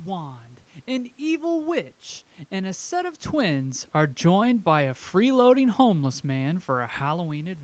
wand, an evil witch, and a set of twins are joined by a freeloading homeless man for a Halloween